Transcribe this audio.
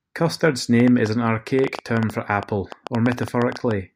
Costard's name is an archaic term for apple, or metaphorically